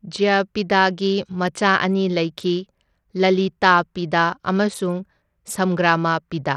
ꯖꯌꯄꯤꯗꯥꯒꯤ ꯃꯆꯥ ꯑꯅꯤ ꯂꯩꯈꯤ ꯂꯂꯤꯇꯥꯄꯤꯗ ꯑꯃꯁꯨꯡ ꯁꯝꯒ꯭ꯔꯥꯃꯄꯤꯗ꯫